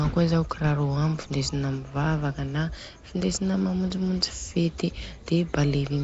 kôa zaho kiraro ambo findesina mivavaka an findesina mamonjimonjy fety. De ballerine